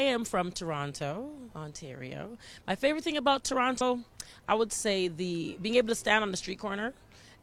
am from Toronto, Ontario. My favorite thing about Toronto, I would say the being able to stand on the street corner